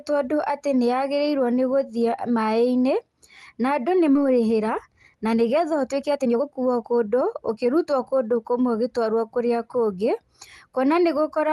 ũndũ atĩ nĩ yagĩrĩirwo nĩ gũthiĩ maaĩ-inĩ. Na andũ nĩ kũrĩhĩra, na nĩgetha ũtuĩke atĩ nĩ ũgũkuuo kũndũ, ũkĩrutwo kũndũ kũmwe ũgĩtwarwo kũrĩa kũngĩ. Kuona nĩ gũkoragwo